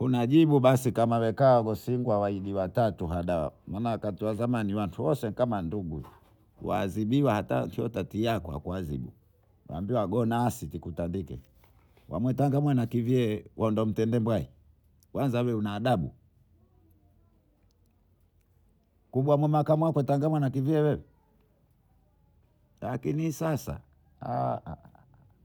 Unajibu basi kama weka wesingo wahijuata Heda maana wakati wa zamani watu kama wose kama nyenu. Wahazibiwa hata watiacho wazibu wambiawagonasi kikutandike wamwitamwana kivye wendio mtende bwai kwanza wee una adabu lakini sasa